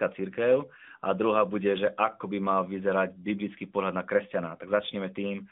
církev a druhá bude, že ako by mal vyzerať biblický pohľad na kresťana. Tak začneme tým, eh,